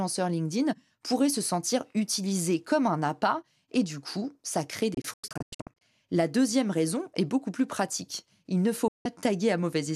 influenceurs LinkedIn, pourraient se sentir utilisés comme un appât, et du coup, ça crée des frustrations. La deuxième raison est beaucoup plus pratique. Il ne faut taguer à mauvaise